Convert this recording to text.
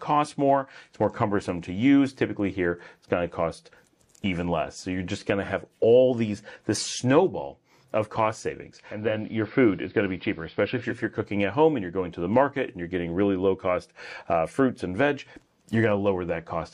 costs more it's more cumbersome to use typically here it's going to cost even less so you're just going to have all these this snowball of cost savings. And then your food is going to be cheaper, especially if you're cooking at home and you're going to the market and you're getting really low cost uh, fruits and veg you're going to lower that cost